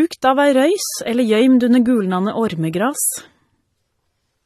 Slukt av ei røys, eller gøymd under gulnande ormegras?